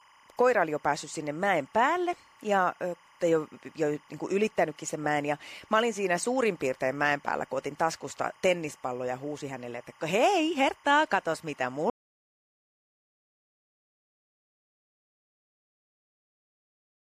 koira oli jo päässyt sinne mäen päälle ja tai jo, jo niin kuin ylittänytkin sen mäen. Ja mä olin siinä suurin piirtein mäen päällä, kun otin taskusta tennispallo ja huusi hänelle, että hei hertaa, katos mitä mulla